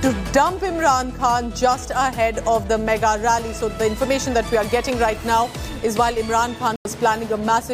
to dump Imran Khan just ahead of the mega rally. So the information that we are getting right now is while Imran Khan was planning a massive